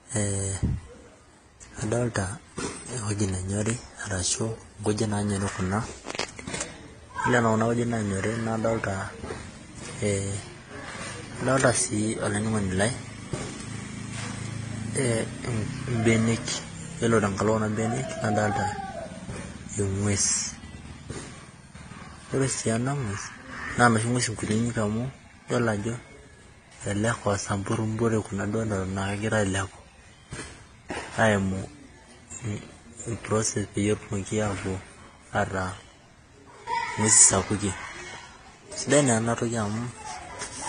adolta ewueji nenyori arashu nkujit nanyori kuna, yiolo tokuna kujit nanyori kadolta, kadolta si olainining'oni lai ibenek. Yiolo tenkalo kuna benek nadolta eng'ues. Ore si ena ng'ues, naa noshi ng'ues kuninik amu yiolo ajo elelek ah osamburimburi kuna duo neton akegira ailepu, aimu i process peyie etumoki apuo ataa ing'uesi sapukin. Sidai naa enatoki amu